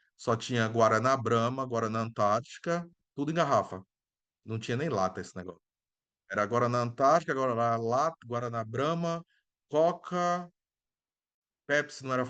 Só tinha Guaraná Brahma, Guaraná Antártica, tudo em garrafa. Não tinha nem lata esse negócio. Era Guaraná Antártica, Guaraná Lata, Guaraná Brahma, Coca, Pepsi não era